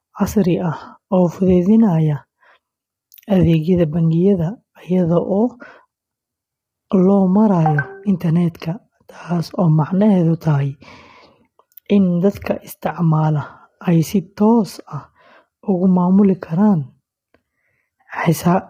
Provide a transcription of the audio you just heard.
casri ah oo fududeynaya adeegyada bangiyada iyadoo loo marayo internet-ka, taas oo macnaheedu yahay in dadka isticmaala ay si toos ah uga maamuli karaan